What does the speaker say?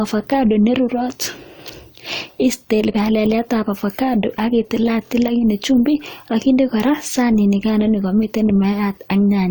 ovacado ne rurot, iiste pelelietab ovacado ak kitilatil akinde chumbik akinde kora sanit nikana ne kamiten mayaat ak nyanyek,